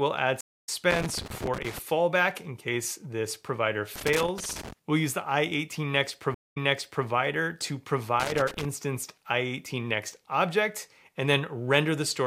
we'll add suspense for a fallback in case this provider fails. We'll use the i18 next provider to provide our instanced i18 next object and then render the story